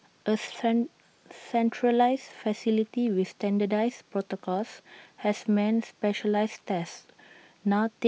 A centralised facility with standardised protocols has meant specialised tests now